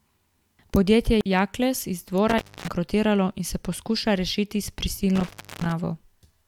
Podjetje Jakles iz Dvora bankrotiralo in se poskuša rešiti s prisilno poravnavo.